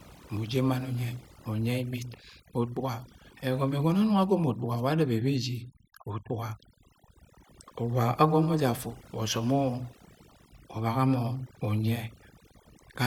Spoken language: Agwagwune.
mu uje mann unyi ye. Mu unyi ẹ imit. Ukpuga, ẹgọmọ egọnọ anọng a gọmọ ukpuga, awa arẹbẹ beji. Ukpuga agọmọ jẹ afu wa ọsọm ubaga mo̱ unyi e̱. Ga